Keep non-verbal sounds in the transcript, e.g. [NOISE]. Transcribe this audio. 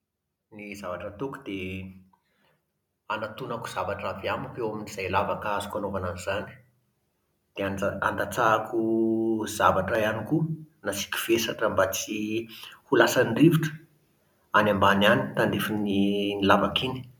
ny zavatra ataoko dia [HESITATION] anantonako zavatra avy amiko eo amin'izay lavaka azoko anaovana an'izany, Dia and-andatsahako [HESITATION] zavatra ihany koa nasiako vesatra mba tsy [HESITATION] ho lasan'ny rivotra any ambany any, tandrifin'ny [HESITATION] iny lavaka iny